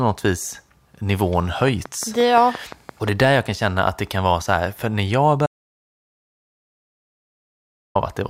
något vis nivån höjts. Det, ja. Och det är där jag kan känna att det kan vara så här, för när jag började av att det var